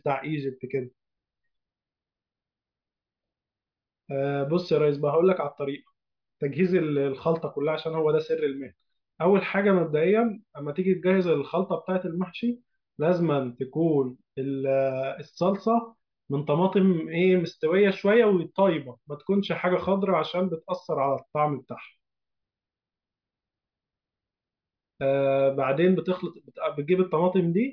بتاع ايجيبت كده آه بص يا ريس بقى هقول لك على الطريقه تجهيز ال- الخلطه كلها عشان هو ده سر المهنه اول حاجه مبدئيا اما تيجي تجهز الخلطه بتاعه المحشي لازم تكون ال- آه، الصلصه من طماطم ايه مستويه شويه وطيبه ما تكونش حاجه خضراء عشان بتاثر على الطعم بتاعها آه بعدين بتخلط بت- بتجيب الطماطم دي